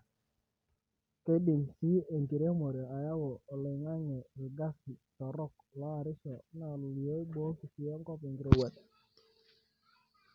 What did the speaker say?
keidim si enkiremore ayau oloingange ilgasi torok loarisho na lioibooki si enkop enkirowuaj